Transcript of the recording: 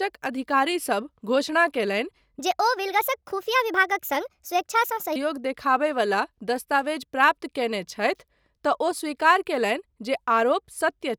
अधिकारिसब घोषणा कयलनि जे ओ विलगसक खुफ़िया विभागक सङ्ग स्वेच्छासँ सहयोग देखाबय वला दस्तावेज प्राप्त कयने छथि, तँ ओ स्वीकार कयलनि जे आरोप सत्य